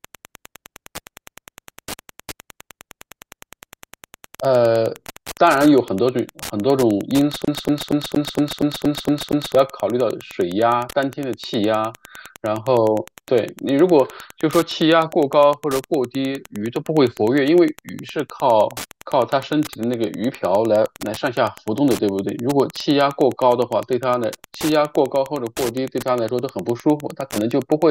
呃，当然有很多种很多种因素，要考虑到水压、当天的气压，然后对你如果就说气压过高或者过低，鱼都不会活跃，因为鱼是靠靠它身体的那个鱼鳔来来上下浮动的，对不对？如果气压过高的话，对它来气压过高或者过低，对它来说都很不舒服，它可能就不